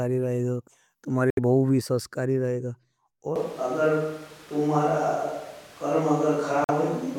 रहेगा, तुम्हारे बहुवी सस्कारी रहेगा। और अगर तुम्हारा कर्म अगर खाराब है